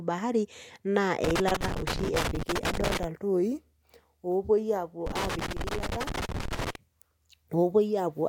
bahari naa eilata oshi epiki, adolta iltooi oopuoiaapuo aapik eilata, loopuoi